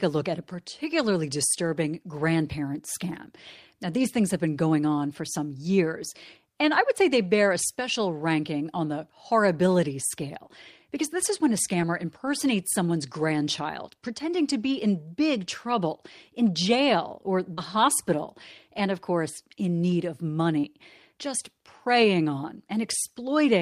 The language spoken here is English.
a look at a particularly disturbing grandparent scam. Now, these things have been going on for some years, and I would say they bear a special ranking on the horribility scale, because this is when a scammer impersonates someone's grandchild, pretending to be in big trouble, in jail or the hospital, and of course, in need of money, just preying on and exploiting